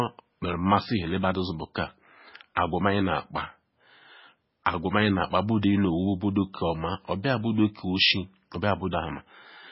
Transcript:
mowweru nmasi nu ha ele badu di bu ka agwa nakpa agwa oma nakpa budu nu owu budu koma obia budu koshen obula budu ama